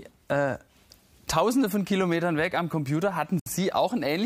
äh Tausende von Kilometern weg am Computer. Hatten Sie auch ein ähnlich